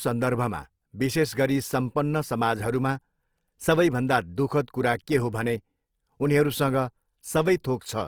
सन्दर्भमा विशेषगरी सम्पन्न समाजहरूमा सबैभन्दा दु खद कुरा के हो भने उनीहरूसँग सबैथोक छ